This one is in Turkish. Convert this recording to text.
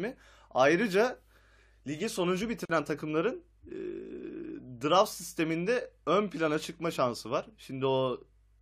Ayrıca ligi sonuncu bitiren takımların e, draft sisteminde ön plana çıkma şansı var. Şimdi o